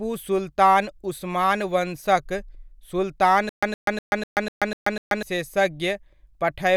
सुल्तान उस्मान वंशक सुल्तानसँ विशेषज्ञ